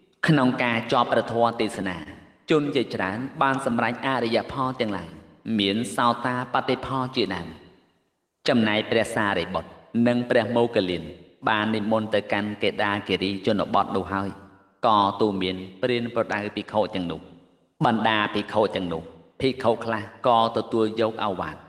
ក្នុងការជាប់ប្រធរទេសនាជនជាច្រើន បានសម្រេចអរិយផលទាំងឡាយមានសោតាបតិផលជាដើមចំណែកព្រះសារិបុត្រនិងព្រះមោគលានបាននិមន្តទៅកាន់កេដាគិរីជនបទនោះហើយក៏ទូមានព្រានប្រដៅភិក្ខុទាំងនោះបណ្ដាភិក្ខុទាំងនោះភិក្ខុខ្លះក៏ទទួលយកអវាទ